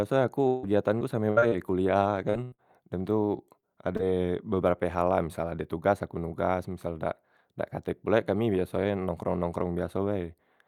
biaso e aku kegiatan ku same bae kuliah e kan dem tu ade beberape hal la, misal ade tugas aku nugas misal dak dak katek pulek kami biaso e nongkrong- nongkrong biaso bae.